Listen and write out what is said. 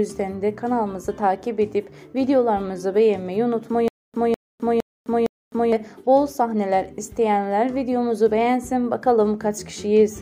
yüzden de kanalımızı takip edip videolarımızı beğenmeyi unutmayın. ve bol sahneler isteyenler videomuzu beğensin bakalım kaç kişiyiz.